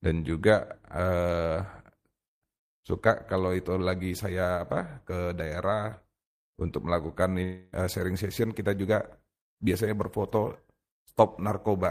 dan juga eh, suka kalau itu lagi saya apa ke daerah untuk melakukan ini eh, sharing session kita juga biasanya berfoto stop narkoba